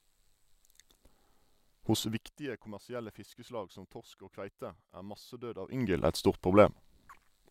Hos viktige kommersielle fiskeslag som torsk og kveite er massedød av yngel et stort problem.